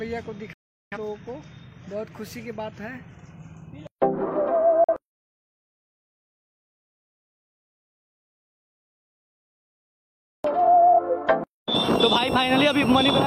भैया को दिखाएंगे लोगों को बहुत खुशी की बात है तो भाई फाइनली अभी मनी बनाए